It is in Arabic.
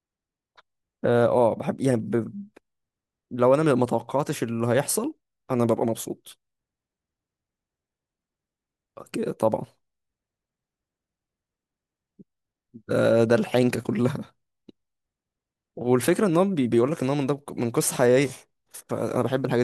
اه آه، بحب يعني ب... لو انا ما توقعتش اللي هيحصل انا ببقى مبسوط أوكي، طبعا ده, ده الحنكه كلها والفكره ان هو بي... بيقول لك ان هو من ده من قصه حقيقيه فانا بحب الحاجات